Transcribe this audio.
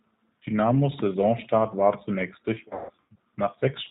Dynamos Saisonstart war zunächst durchwachsen, nach sechs